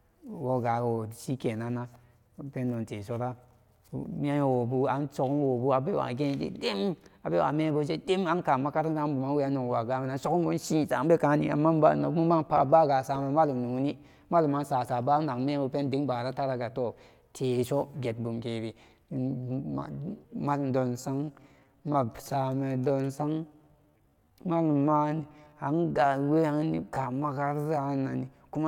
Wosa awoti kenan pendon tesora mewobu an sogumwobu abewagegidim abewa mebuje dim anka makantaran boman weyam iwagamenan sogombu ishizamekadim kani mpat masamen malum nóóni malumansasaba nagmembu pen dinbara bararan toh tesoget bomkeri masame donsang malum man anka makarataran kuma